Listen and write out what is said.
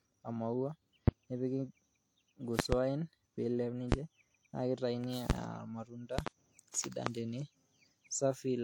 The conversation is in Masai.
we maua, nepiki irgoso aen piilep ninje, naake itayuni aa irmatunda sidan tene, safi